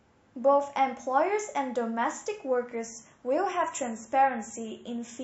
both employers and domestic workers will have transparency in fee